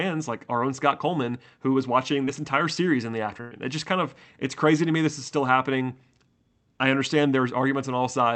fans like our own Scott Coleman who was watching this entire series in the afternoon. It just kind of, it's crazy to me this is still happening. I understand there's arguments on all sides.